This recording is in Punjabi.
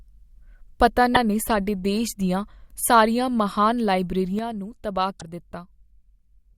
ਪਤਾ ਨੇ ਸਾਡੇ ਦੇਸ਼ ਦੀਆਂ ਸਾਰੀਆਂ ਮਹਾਨ ਲਾਇਬ੍ਰੇਰੀਆਂ ਨੂੰ ਤਬਾਹ ਦਿੱਤਾ।